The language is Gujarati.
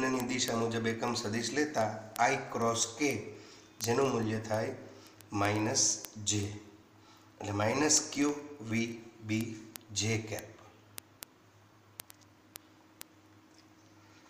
બંનેની દિશા મુજબ એકમ સદિશ લેતા આઈ ક્રોસ કે જેનું મૂલ્ય થાય માઇનસ જે એટલે માઇનસ ક્યુ વી બી જે કેપ